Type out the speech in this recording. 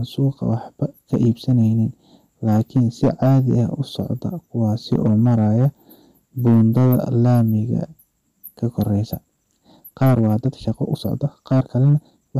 suuqa waxba ka iibsaneyn, laakiin si caadi ah u socda kuwaas oo maraya buundada laamiga ka koraysa. Qaar waa dad shaqo u socda, qaar kalena